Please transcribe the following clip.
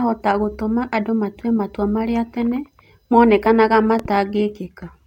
mahota gũtũma andũ matue matua marĩa tene mũnekanaga matagĩkĩka